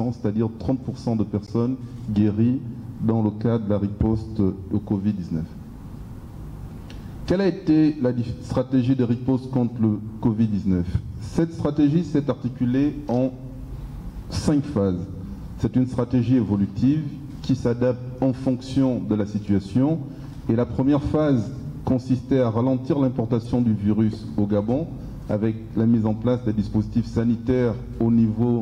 c'est-à-dire 30% de personnes guéries dans le cas de la riposte au Covid-19. Quelle a été la stratégie de riposte contre le Covid-19 Cette stratégie s'est articulée en cinq phases. C'est une stratégie évolutive qui s'adapte en fonction de la situation. Et la première phase consistait à ralentir l'importation du virus au Gabon avec la mise en place des dispositifs sanitaires au niveau